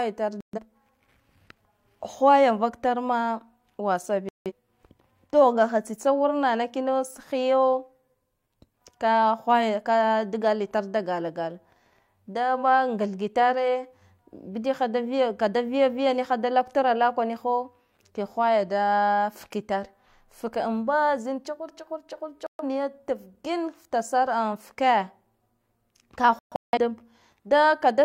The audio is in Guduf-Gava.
tar da hawaya vaktare ma wasa bi. Tuhga tsitsa wurna nana kina za hiya ka hwaya ka dagala itare, da gala gala da gath gitare bidikwa ka da viya viya niha ke hwaya da fka itare fka mbaza chuchur chuchur taf gin ftasare an fke ka hwaya da ambe kada